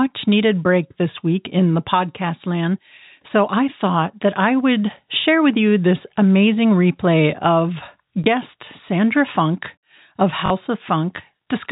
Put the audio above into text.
much needed break this week in the podcast land. So I thought that I would share with you this amazing replay of guest Sandra Funk of House of Funk